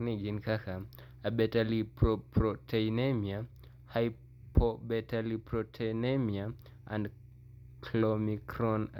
ni gin kaka abetalipoproteinemia, hypobetalipoproteinemia, and chylomicron